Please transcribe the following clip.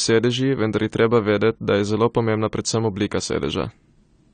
sedeži, vendar je treba vedeti, da je zelo pomembna predvsem oblika sedeža.